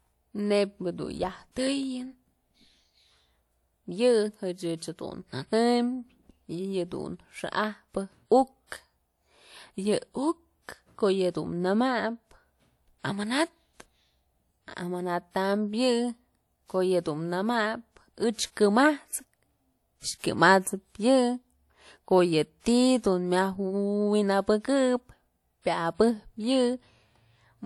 Neyb dun yajtëyen yë jëch dun nanëm yëdun xa'ajpë ukë yë uk ko'o yëdun nëmap amanat, amanatam yë, ko'o yëdun namap ëch këmasëk kyemat'sëp yë, kko'o yë ti'i dun myaj wi'in apëkëp pya'abëjpë yë